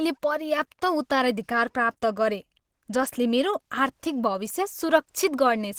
पर्याप्त उत्तराधिकार प्राप्त गरेँ जसले मेरो आर्थिक भविष्य सुरक्षित गर्नेछ।